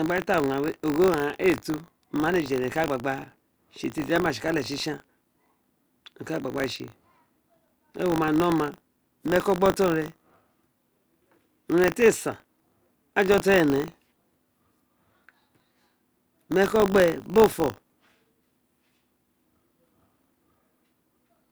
drama to éné kagla tsi eê tie tie dra ma tsi ka lé tsi tsan o ka gba gba tse weré wo ma nr ọma mr ékọ gbì ọtọn rẹ urun ti eè san otor vi ren mi eko be ma je dr bo fo